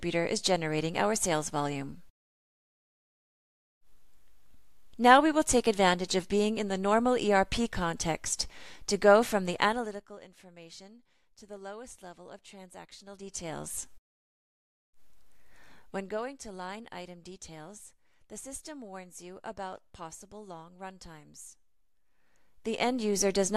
is generating our sales volume. Now we will take advantage of being in the normal ERP context to go from the analytical information to the lowest level of transactional details. When going to line item details, the system warns you about possible long runtimes. The end user does